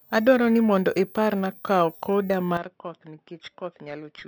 adwaro ni mondo iparna kao koda mar koth nikech koth nyalo chue